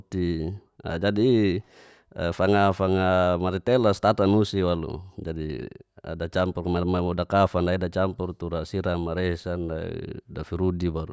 fakaroti. Jadi fanga-fanga maritelas tatanusi walo, jadi ada campur mo dakafanaida campur tura siram mareisan dafirudi baru